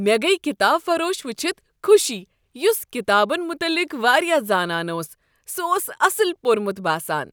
مےٚ گٔیۍ کتاب فروش ؤچھتھ خوشی یس ڪتابن متعلق واریاہ زانان اوس۔ سہ اوس اصل پۄرمت باسان۔